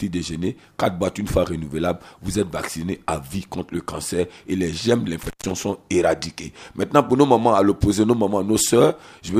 déjeuner, quatre boîtes une fois renouvelables. Vous êtes vacciné à vie contre le cancer et les gemmes de l'infection sont éradiqués. Maintenant, pour nos mamans à l'opposé, nos mamans, nos soeurs, je veux